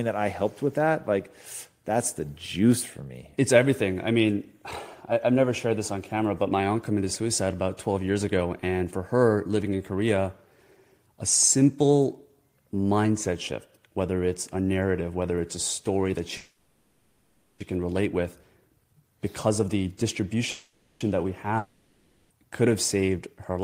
that I helped with that, like that's the juice for me. It's everything. I mean, I, have never shared this on camera, but my aunt committed suicide about 12 years ago. And for her, living in Korea, a simple mindset shift, whether it's a narrative, whether it's a story that she can relate with, because of the distribution that we have, could have saved her